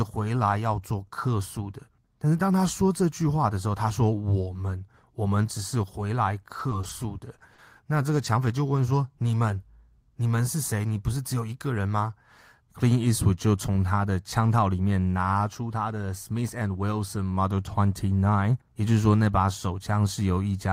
回来要做客诉的。”但是当他说这句话的时候，他说：“我们。”我们只是回来客诉的。那这个抢匪就问说：“你们，你们是谁？你不是只有一个人吗？”Clean Iswood 就从他的枪套里面拿出他的 Smith and Wilson Model Twenty Nine，也就是说，那把手枪是由一家